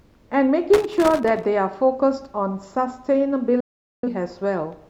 and making sure that they are focused on sustainability as well